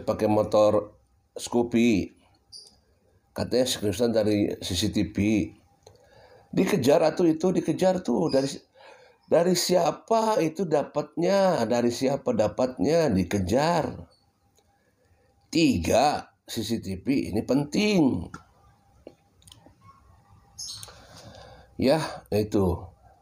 pakai motor Scoopy katanya screenshotan dari CCTV dikejar atau itu dikejar tuh dari dari siapa itu dapatnya dari siapa dapatnya dikejar tiga CCTV ini penting Ya, itu.